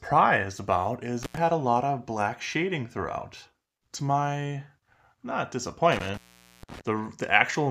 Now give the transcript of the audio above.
surprised about is had a lot of black shading throughout. To my, not disappointment, the, the actual